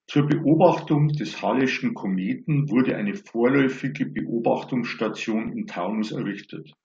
Zur Beobachtung des Halleyschen Kometen wurde eine vorläufige Beobachtungsstation im Taunus errichtet.